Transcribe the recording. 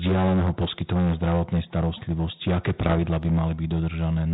vzdialeného poskytovania zdravotnej starostlivosti, aké pravidla by mali byť dodržané,